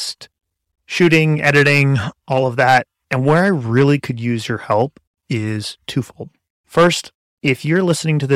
shooting, editing, all of that. And where I really could use your help is twofold. First, if you're listening to